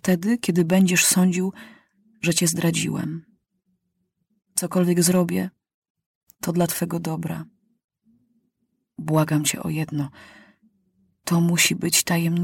wtedy, kiedy będziesz sądził, że cię zdradziłem. Cokolwiek zrobię, to dla twego dobra. Błagam cię o jedno. To musi być tajemnica.